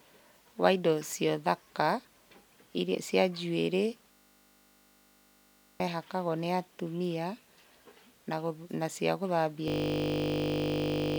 wa indo cia ũthaka, iria cia njuĩrĩ mehakagũo nĩ atumia, na cia gũthambia